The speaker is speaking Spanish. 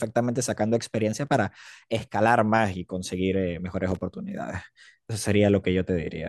perfectamente sacando experiencia para escalar más y conseguir eh, mejores oportunidades. Eso sería lo que yo te diría.